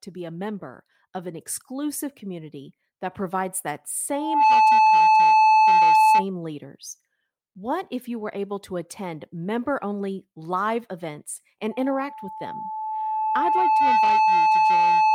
to be a member of an exclusive community that provides that same how to content from those same leaders? What if you were able to attend member only live events and interact with them? I'd like to invite you to join